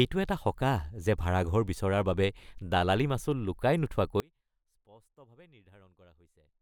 এইটো এক সকাহ যে ভাড়াঘৰ বিচৰাৰ বাবে দালালি মাচুল লুকাই নোথোৱাকৈ